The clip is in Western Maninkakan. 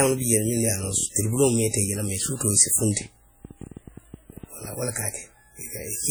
beeyayaŋolu bi jee le minnu ye a loŋ ko tilibuloo muumee i te i je la, bari suutoo i se funti. Wo le ka a ke; i ka